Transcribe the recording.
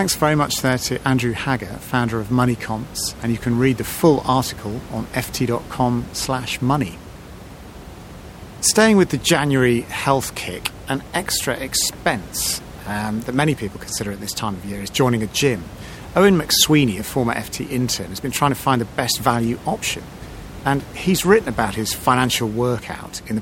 thanks very much there to Andrew Hagger, founder of Moneycomms, and you can read the full article on ft.com slash money. Staying with the January health kick, an extra expense um, that many people consider at this time of year is joining a gym. Owen McSweeney, a former FT intern, has been trying to find the best value option. And he's written about his financial workout in the